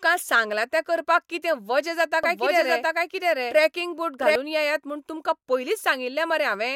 सांगलां तें करपाक कितें वजें जाता काय कितें रे? ट्रॅकिंग बूट घालून येयात म्हूण तुमकां पयलींच सांगिल्लें मरे हांवें?